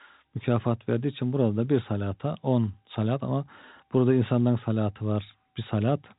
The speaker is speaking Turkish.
mükafat verdiği için burada da bir salata on salat ama burada insanların salatı var. Bir salat